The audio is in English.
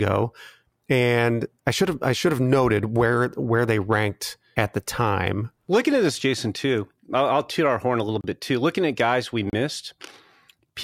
ago, and I should have I should have noted where where they ranked at the time. Looking at this, Jason, too, I'll, I'll toot our horn a little bit too. Looking at guys we missed,